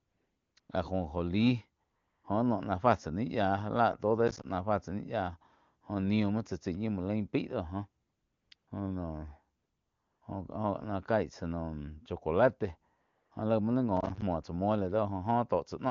ajonjolí joh noh náh fá tsá ni yía já lá todo eso náh fá tsá ni yíah jóh nium muo tsá chái ñi muo lain paí doh jóh. Joh noh joh-joh náh cai tsá noh chocolate joh laig muo ni ngo muo tsá mole dó joh-joh tó tsá noh